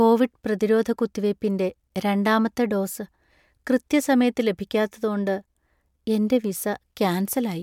Covid പ്രതിരോധ കുത്തിവയ്പ്പിന്‍റെ രണ്ടാമത്തെ ഡോസ് കൃത്യസമയത്ത് ലഭിക്കാത്തതോണ്ട് എന്‍റെ വിസ കാൻസൽ ആയി.